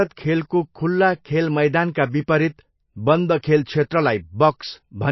खेलको खुल्ला खेल मैदानका विपरीत, बन्द खेल क्षेत्रलाई बक्स